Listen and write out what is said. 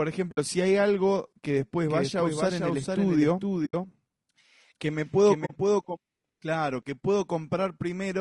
ejemplo, si hay algo que después vaya a usar en el estudio, que me puedo, com- Claro, que puedo comprar primero